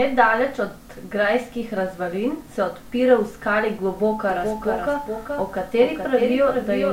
Nedaleč od grajskih razvalin se odpira v skali globoka razpoka, o kateri pravijo, da je